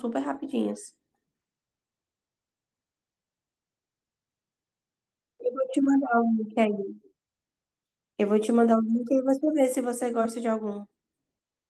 super rapidinhas. Eu vou te mandar o link aí. Eu vou te mandar o link e você vê se você gosta de algum.